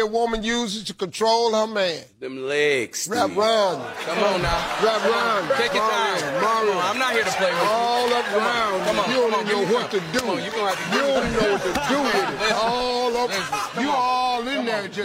a woman uses to control her man. Them legs. Wrap around her. Come on now. Wrap around Take your time. Mario. I'm not here to play with you. All up come around on. You don't on, know what to do. you don't know what to do with it. All up. Listen, you on. all in come there on. just